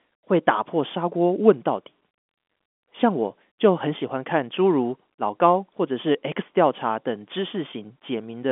会打破砂锅问到底。像我就很喜欢看诸如老高或者是 X 调查等知识型、解明的